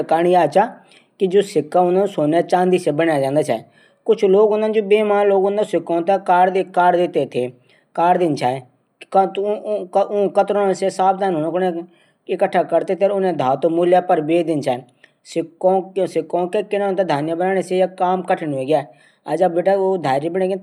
थै लैट बिजली पहुचांदू त फिलांमेंट बिजली आपूर्ति करदूह गैसलाइट बल्ब मा एक गैस भरी हूंदी जू फिरामेंट थै जलने